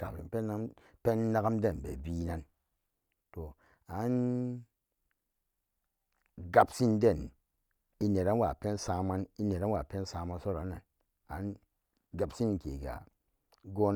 kamin pen- pennagum denbe vinan to an gabsinden eneranwa pensamen eneranwa pensamesoranan an'gabsikega